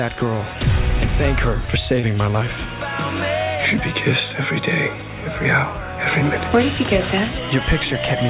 that girl and thank her for saving my life. You should be kissed every day, every hour, every minute. Where did you get that? Your picture kept me